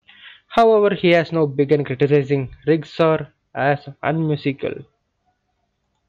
However, he has now begun criticizing rigsar as unmusical.